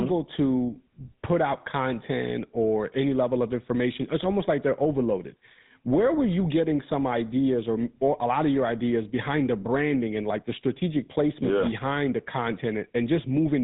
mm-hmm. to put out content or any level of information. It's almost like they're overloaded. Where were you getting some ideas or, or a lot of your ideas behind the branding and like the strategic placement yeah. behind the content and, and, just moving